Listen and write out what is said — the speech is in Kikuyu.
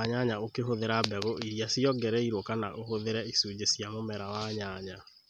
nyanya ukihuthira mbegũ iria ciongereirũo kana ũhũthĩre icunjĩ cia mũmera wa nyanya.